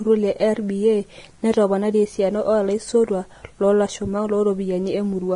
olturur le RBA, netoponari esiana olaisotuak loolashumak looropiyiani emoruao.